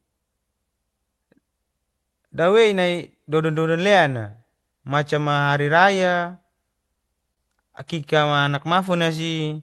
dawei nai dodan dodan leana macam hari raya akika anak mafuna